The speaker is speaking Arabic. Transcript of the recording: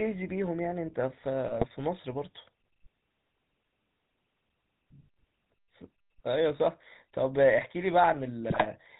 بيهم يعني انت في في مصر برضو ص- ايوه صح طب احكي لي بقى عن ال-